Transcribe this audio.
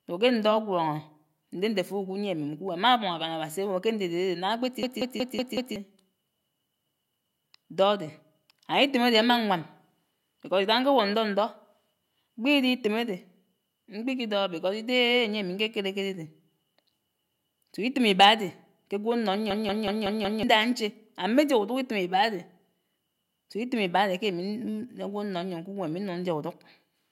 Áwó ke ñndó ágwoñó ñnde ñnté áfòwuku uyié émém k'uwem àmàñ ákám Áwási áwò ke ñndédé ádédé nágá ákpé tiétié dó ádé, and ítém ádé ámá ñwám bikós ídágá ñké wògò ñndó ñndó kpídíí ítém àdé mkpíkí dógó bikós ídégé ányé ámi ñkékéréké ádédé. So ítém íbàdé ké'gwo ánó ñyién ndá ñché ámmé diá uduk ítém íbádé. So ítém íbádé ké ámi k'agwo ánó ñyien k'uwem m ámi ñnuñ ñdiá uduk